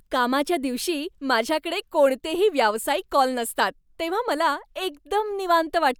कामाच्या दिवशी माझ्याकडे कोणतेही व्यावसायिक कॉल नसतात तेव्हा मला एकदम निवांत